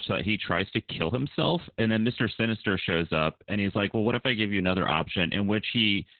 that he tries to kill himself. And then Mr. Sinister shows up and he's like, Well, what if I give you another option? In which he